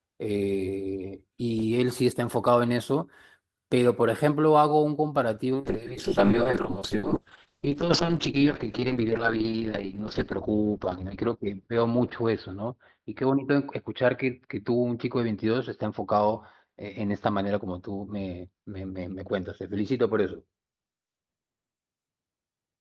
Eh, y él sí está enfocado en eso. Pero, por ejemplo, hago un comparativo entre él y sus amigos de promoción y todos son chiquillos que quieren vivir la vida y no se preocupan, ¿no? Y creo que veo mucho eso, ¿no? Y qué bonito en- escuchar que, que tú, un chico de veintidós está enfocado eh, en esta manera como tú me, me, me, me cuentas. Te felicito por eso.